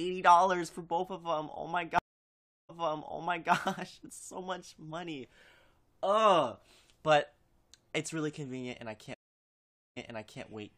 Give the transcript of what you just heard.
eighty dollars for both of them. Oh my gosh, it's so much money. Ugh, but it's really convenient, and I can't wait